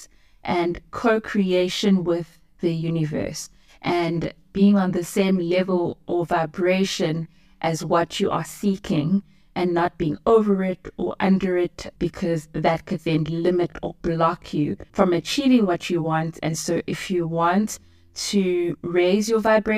and co creation with the universe and being on the same level or vibration as what you are seeking and not being over it or under it, because that could then limit or block you from achieving what you want. And so, if you want to raise your vibration,